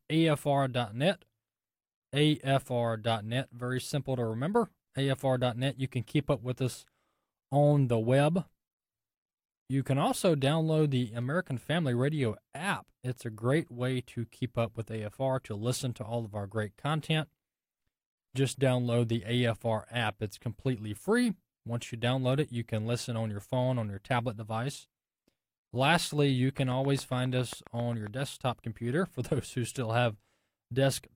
afr.net. afr.net, very simple to remember. afr.net. You can keep up with us on the web. You can also download the American Family Radio app. It's a great way to keep up with AFR, to listen to all of our great content. Just download the AFR app. It's completely free. Once you download it, you can listen on your phone, on your tablet device, Lastly, you can always find us on your desktop computer for those who still have desktop